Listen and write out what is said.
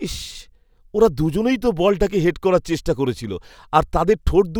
ইস্‌! ওরা দুজনেই তো বলটাকে হেড করার চেষ্টা করছিল আর তাদের ঠোঁটদুটো